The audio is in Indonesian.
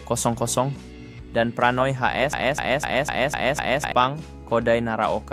0-0 dan Pranoy HS Jepang, Kodai Naraoka.